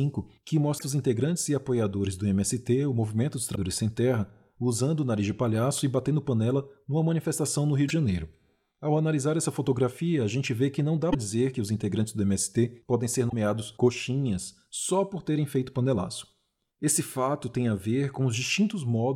que mostra certos integrantes e apoiadores do MST, o Movimento dos Trabalhadores Sem Terra, usando o nariz de palhaço e batendo panela numa manifestação no Rio Janeiro. Ao analisar essa fotografia, a gente vê que não dá dizer que os integrantes do MST podem ser nomeados coxinhas só por terem feito panelaço. Esse fato tem a ver com os distintos modos